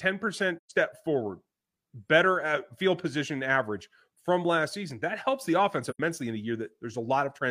10% step forward, better at field position average, from last season. That helps the offense immensely in a year that there's a lot of